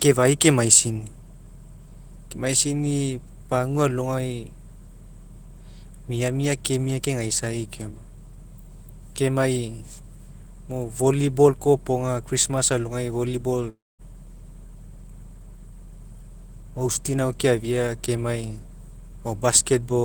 miamia kemia kegaisai kemia kemai mo volleyball kopaga christmas alogai volleyball hosting ao keafa kemai o baketball,